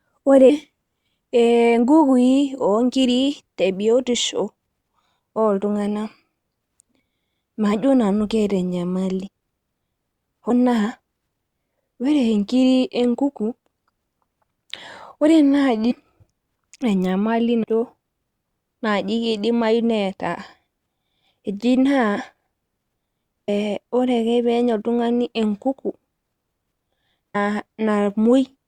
Ore nkukui onkiri tebatisho oltunganak majo nanu keeta enyamali, hoo naa ore nkiri enkuku, ore naaji enyamali najo keidimayu naaji neeta naa ore ake pee enya oltungani enkuku namwoi